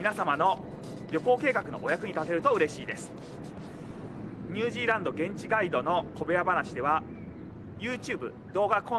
皆様の旅行計画のお役に立てると嬉しいですニュージーランド現地ガイドの小部屋話では YouTube 動画コ